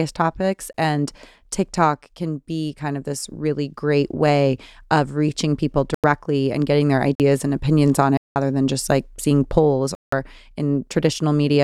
topics and tiktok can be kind of this really great way of reaching people directly and getting their ideas and opinions on it rather than just like seeing polls or in traditional media